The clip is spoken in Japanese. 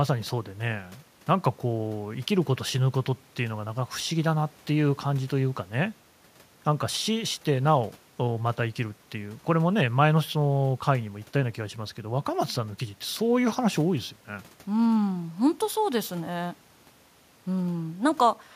さにそうでね、なんかこう、生きること死ぬことっていうのがなんか不思議だなっていう感じというかね、なんか死してなお、また生きるっていう、これもね、前のその回にも言ったような気がしますけど、若松さんの記事ってそういう話多いですよね。うん、本当そうですね。うん、なんか